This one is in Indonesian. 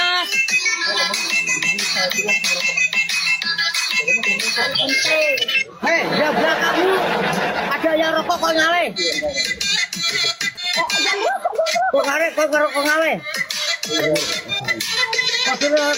Hei, ya belakangmu ada yang rokok kok ngale. Kok ngale, kok rokok ngale. Kok